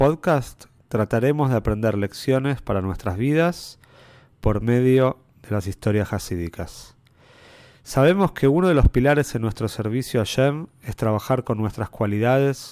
podcast trataremos de aprender lecciones para nuestras vidas por medio de las historias hasídicas. Sabemos que uno de los pilares en nuestro servicio a Shem es trabajar con nuestras cualidades